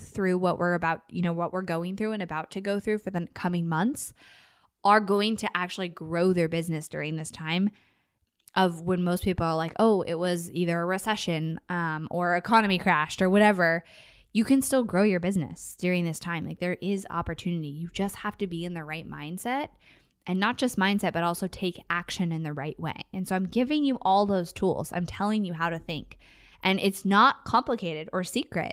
through what we're about, you know, what we're going through and about to go through for the coming months are going to actually grow their business during this time of when most people are like, oh, it was either a recession um, or economy crashed or whatever, you can still grow your business during this time. Like there is opportunity. You just have to be in the right mindset and not just mindset, but also take action in the right way. And so I'm giving you all those tools. I'm telling you how to think. And it's not complicated or secret.